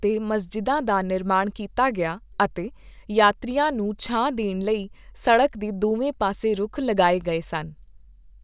ਅਤੇ ਮਸਜਿਦਾਂ ਦਾ ਨਿਰਮਾਣ ਕੀਤਾ ਗਿਆ ਅਤੇ ਯਾਤਰੀਆਂ ਨੂੰ ਛਾਂ ਦੇਣ ਲਈ ਸੜਕ ਦੇ ਦੋਵੇਂ ਪਾਸੇ ਰੁੱਖ ਲਗਾਏ ਗਏ ਸਨ।